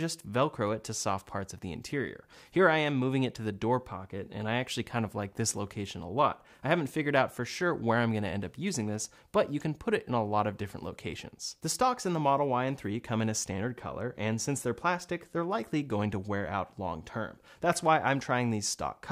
just Velcro it to soft parts of the interior. Here I am moving it to the door pocket, and I actually kind of like this location a lot. I haven't figured out for sure where I'm gonna end up using this, but you can put it in a lot of different locations. The stocks in the Model Y and 3 come in a standard color, and since they're plastic, they're likely going to wear out long term. That's why I'm trying these stock